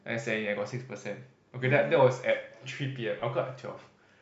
then I send in I got six percent okay that that was at three p_m I woke up at twelve